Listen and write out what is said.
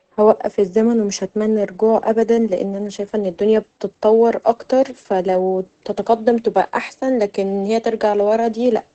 هوقف الزمن ومش هتمني رجوعه أبدا لأن أنا شايفه ان الدنيا بتتطور اكتر فلو تتقدم يبقي احسن لكن ان هي ترجع لورا دي لا